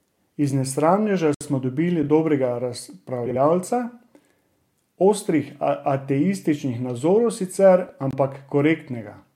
Iz nesramneža smo dobili dobrega razpravljalca, ostrih ateističnih nazorov sicer, ampak korektnega.